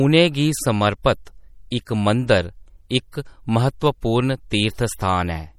उ’नें गी समर्पत इक मंदर इक म्हत्तवपूर्ण तीर्थ स्थान ऐ।